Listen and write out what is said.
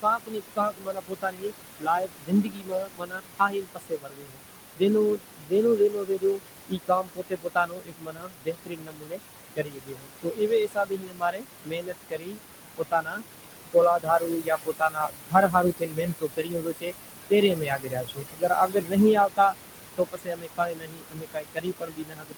مٹر